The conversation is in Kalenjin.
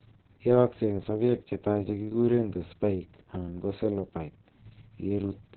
Yookse en sokeek chetai chekikureen the spike anan ko coleoptile, yerut